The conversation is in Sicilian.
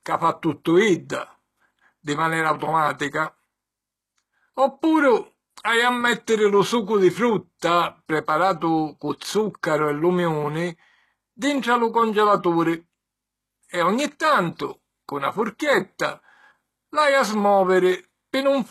ca fa tuttu idda, di manera automàtica, o puru haju a mèttiri lu sucu di frutta, preparatu cu zùccaru e lumiuni, dintra lu congelaturi e ogni tantu cu na furchetta l'haju a smòviri pi nun